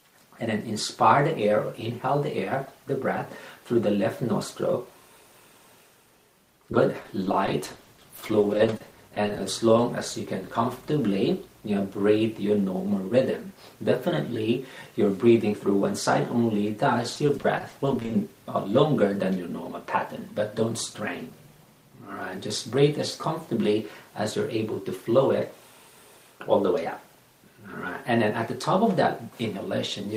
And then inspire the air, inhale the air, the breath through the left nostril. Good, light, fluid, and as long as you can comfortably you know, breathe your normal rhythm. Definitely, you're breathing through one side only, thus your breath will be uh, longer than your normal pattern, but don't strain. Alright, just breathe as comfortably as you're able to flow it all the way up. Alright, and then at the top of that inhalation, you're